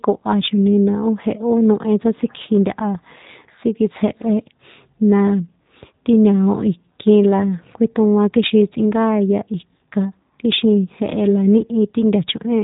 koha choni na, ó jehó nohe tsátsíkji̱ ntaha tsikitsjehe na, ti ña̱o ikin na kuíoa̱n kixin tsꞌinkáya ika kixin jehe la níhi ti nta̱chuꞌén